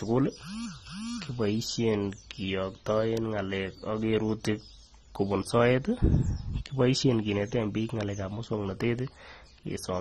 sukul lii kiboishen kiyoktoen ngalek ak kerutik kobur soeti kiboishen kineten bik ngalekab muswoknotet tii kesomen